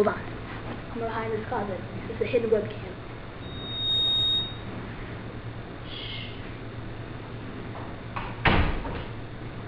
Hold on. I'm going to hide in this closet. It's a hidden webcam.